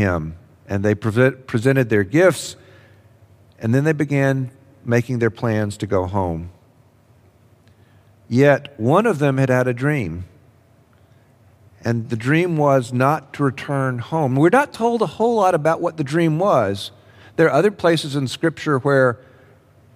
him and they presented their gifts, and then they began making their plans to go home. Yet one of them had had a dream, and the dream was not to return home. We're not told a whole lot about what the dream was. There are other places in Scripture where